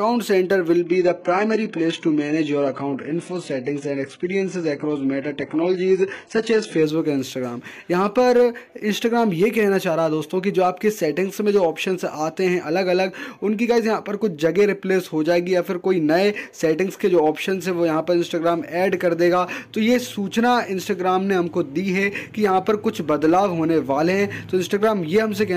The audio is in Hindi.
account center will be the primary place to manage your account info settings and experiences across Meta technologies such as Facebook and Instagram यहाँ पर इंस्टाग्राम ये कहना चाह रहा है दोस्तों कि जो आपके सेटिंग्स में जो ऑप्शन आते हैं अलग अलग उनकी गाइज यहाँ पर कुछ जगह रिप्लेस हो जाएगी या फिर कोई नए सेटिंग्स के जो ऑप्शन है वो यहाँ पर इंस्टाग्राम ऐड कर देगा तो ये सूचना इंस्टाग्राम ने हमको दी है कि यहाँ पर कुछ बदलाव होने वाले हैं तो इंस्टाग्राम ये हमसे